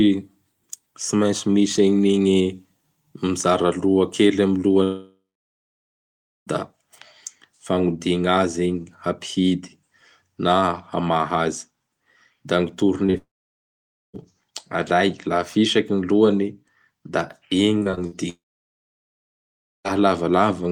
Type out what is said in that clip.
tsy maintsy misy an'igny mizara roa kely amin'gny lohany da fagnodigna azy igny. Hampihidy na hamaha azy; da gny tournevisy alay. Laha fisaky gny lohany da igny gny anodigna laha lavalava